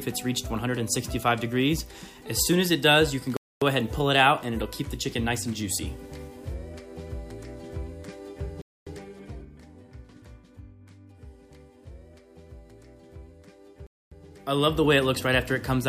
it's reached 165 degrees. As soon as it does, you can go ahead and pull it out and it'll keep the chicken nice and juicy. I love the way it looks right after it comes